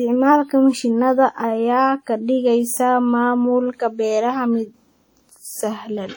Isticmaalka mishiinada ayaa ka dhigaysa maamulka beeraha mid sahlan.